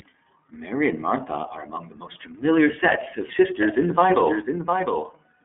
Mary and Martha are among the most familiar sets of sisters in the Bible.